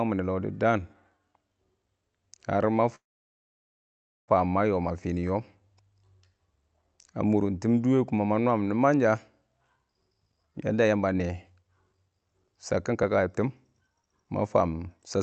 mɪne lɔ dɪ daaɳ ara ma fam ma yɔɔm a fɪɪn yɔɔm, a murɪn tɪm dʊwɛ ku ma nwaam nɪmang sha inde Yamba a nɛɪyɛ chakkɪn kaka a tɪm ma fam